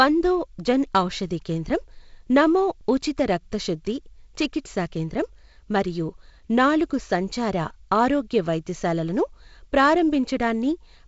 వందో జన్ఔషధి కేంద్రం, నమో ఉచిత రక్తశుద్ధి చికిత్స కేంద్రం మరియు నాలుగు సంచార ఆరోగ్య వైద్యశాలలను ప్రారంభించడాన్ని